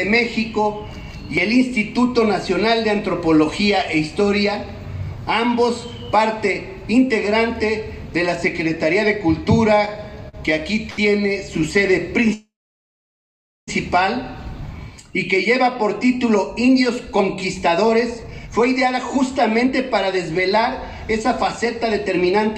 México y el Instituto Nacional de Antropología e Historia, ambos parte integrante de la Secretaría de Cultura, que aquí tiene su sede principal y que lleva por título Indios Conquistadores, fue ideada justamente para desvelar esa faceta determinante